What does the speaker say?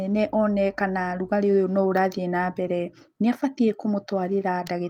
inene one kana rugarĩ ũyũ no ũrathiĩ na mbere, nĩabatiĩ kũmũtũarĩra